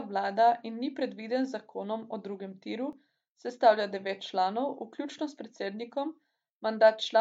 vlada in ni predviden z zakonom o drugem tiru, sestavlja devet članov, vključno s predsednikom, mandat